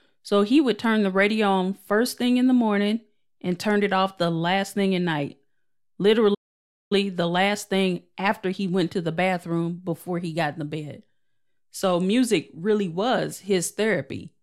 so he would turn the radio on first thing in the morning and turn it off the last thing at night. Literally the last thing after he went to the bathroom before he got in bed. So music really was his therapy.